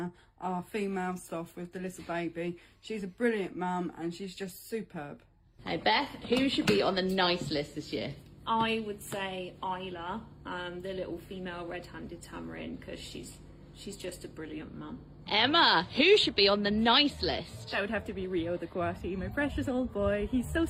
our female sloth with the little baby. She's a brilliant mum and she's just superb. Hey Beth, who should be on the nice list this year? I would say Isla, um, the little female red-handed tamarin, because she's she's just a brilliant mum. Emma, who should be on the nice list? That would have to be Rio the coati, my precious old boy. He's so